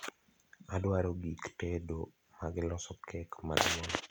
adwaro gik tedo mage loso kek maduong